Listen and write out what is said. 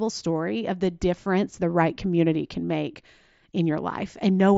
story of the difference the right community can make in your life and knowing